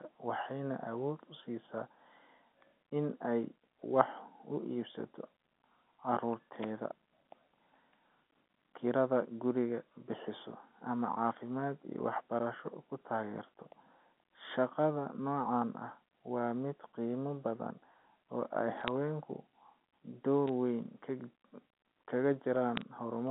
waxayna awood u siisaa in ay wax u iibsato carruurteeda, kirada guriga bixiso, ama caafimaad iyo waxbarasho ku taageerto. Shaqada noocan ah waa mid qiimo badan oo ay haweenku door weyn kaga jiraan horumarka